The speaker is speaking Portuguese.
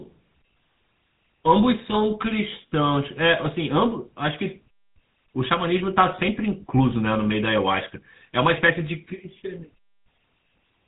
ambos são cristãos. É, assim, ambos, acho que o xamanismo está sempre incluso, né, no meio da ayahuasca. É uma espécie de cristianismo.